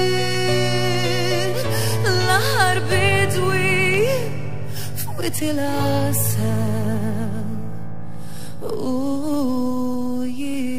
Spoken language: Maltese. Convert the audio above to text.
we till ourselves.